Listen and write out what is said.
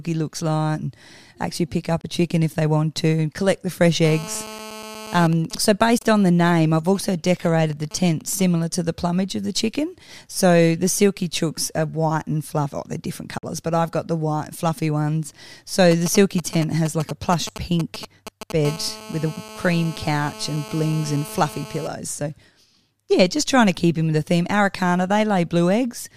looks like and actually pick up a chicken if they want to and collect the fresh eggs. Um, so based on the name, I've also decorated the tent similar to the plumage of the chicken. So the silky chooks are white and fluffy. Oh, they're different colours, but I've got the white fluffy ones. So the silky tent has like a plush pink bed with a cream couch and blings and fluffy pillows. So, yeah, just trying to keep him in the theme. Araucana, they lay blue eggs.